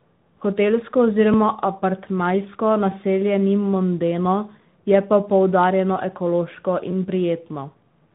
Hotelsko oziroma apartmajsko naselje ni mondeno, je pa poudarjeno ekološko in prijetno.